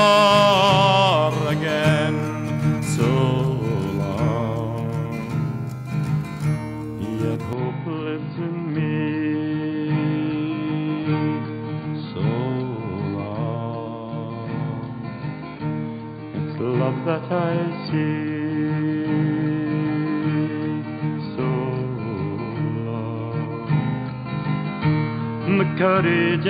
that hope lives in me so long. It's love that I see so long. The courage